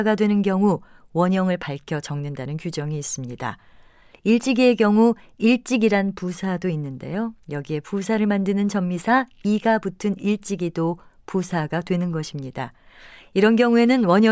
되는 경우 원형을 밝혀 적는다는 규정이 있습니다. 일찍이의 경우 일찍이란 부사도 있는데요. 여기에 부사를 만드는 전미사 이가 붙은 일찍이도 부사가 되는 것입니다. 이런 경우에는 원형인